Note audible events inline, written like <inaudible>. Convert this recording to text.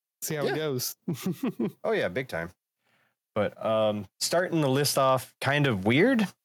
See how yeah. it goes. <laughs> oh yeah, big time. But um, starting the list off kind of weird